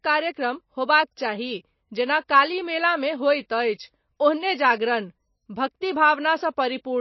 कार्यक्रम होयबाक चाही जेना काली मेलामे होइत अछि ओहने जागरण, भक्तिभावनासँ परिपूर्ण।